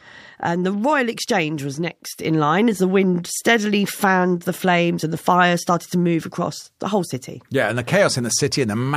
And the Royal Exchange was next in line as the wind steadily fanned the flames and the fire started to move across the whole city. Yeah, and the chaos in the city and the